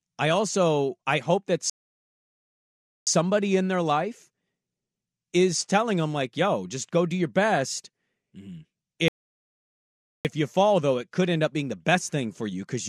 I also I hope that somebody in their life is telling them like, yo, just go do your best. Mm-hmm. If you fall, though, it could end up being the best thing for you because